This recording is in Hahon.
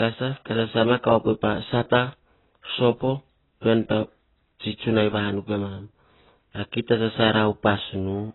rekasa noma ka opoe pa sata en tsunai vanu pemam. Kita sasara upas nu.